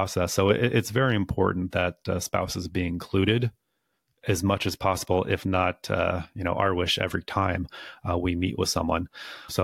process so it, it's very important that uh, spouses be included as much as possible, if not, uh, you know, our wish every time uh, we meet with someone.